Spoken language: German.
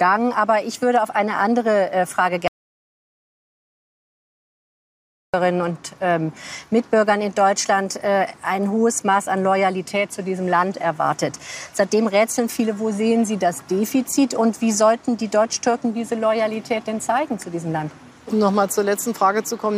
umgangen. Aber ich würde auf eine andere äh, Frage gerne Mitbürgerinnen und ähm, Mitbürgern in Deutschland äh, ein hohes Maß an Loyalität zu diesem Land erwartet. Seitdem rätseln viele, wo sehen Sie das Defizit und wie sollten die Deutsch-Türken diese Loyalität denn zeigen zu diesem Land? Um nochmal zur letzten Frage zu kommen,